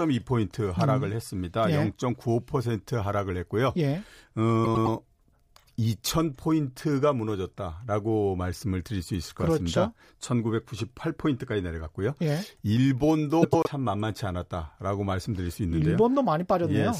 19.2포인트 하락을 음. 했습니다. 예. 0.95% 하락을 했고요. 예. 어, 2000포인트가 무너졌다라고 말씀을 드릴 수 있을 것 그렇죠. 같습니다. 1998포인트까지 내려갔고요. 예. 일본도 참 만만치 않았다라고 말씀드릴 수 있는데요. 일본도 많이 빠졌네요. 예,